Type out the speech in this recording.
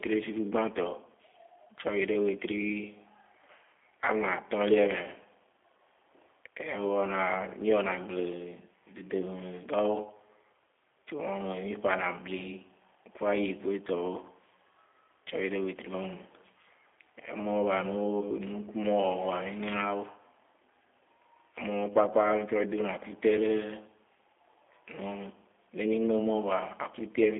wetri tsutsugà tɔ tsɔ yi ɖe wetri amatɔ̃lia mea, ewɔna, mi wɔna agble dede be dɔwo. tso mamɛ mi ċna bli, ku ayi ku etɔwo. Tsɔ yi ɖe wetri ma me. Emawo enuawo enuku me wɔwɔa, yi mawo. enuwão be kpakpa, o trɔ dona akute ɖe nemu ne mi ɣɛ nuwo vɔa akutea